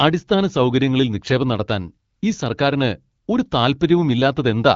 അടിസ്ഥാന സൗകര്യങ്ങളിൽ നിക്ഷേപം നടത്താൻ ഈ സർക്കാരിന് ഒരു താല്പര്യവും ഇല്ലാത്തതെന്താ?